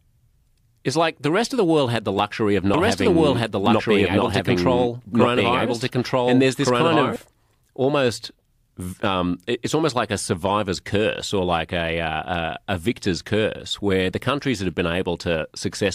It's like the rest of the world had the luxury of not having, not being able to control coronavirus, and there's this kind of almost um, it's almost like a survivor's curse or like a, uh, a victor's curse, where the countries that have been able to successfully